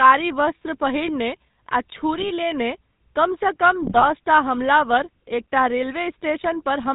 कारी वस्त्र पहिरने, आ छूरी लेने, कमसँ कम दसटा हमलावर, एकटा रेलवे स्टेशनपर